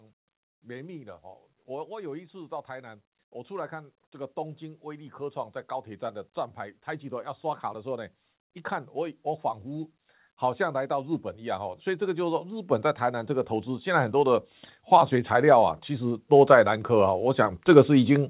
绵密的哈。我我有一次到台南，我出来看这个东京威力科创在高铁站的站牌，抬起头要刷卡的时候呢，一看我我仿佛好像来到日本一样哈。所以这个就是说日本在台南这个投资，现在很多的化学材料啊，其实都在南科啊。我想这个是已经。